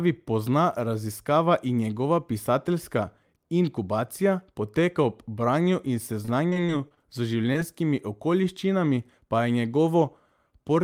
pozna raziskava in njegova pisateljska inkubacija poteka ob branju in seznanjanju z življenjskimi okoliščinami, pa je njegovo